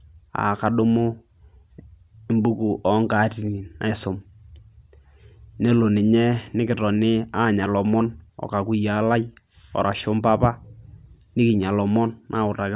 aa kadumu embuku o nkaatin naisum, nelo ninye nekitoni aanya lomon o kakuyia lai arashu mpapa nikinya lomon nautaki